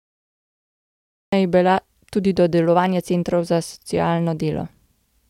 je bila tudi do delovanja centrov za socialno delo.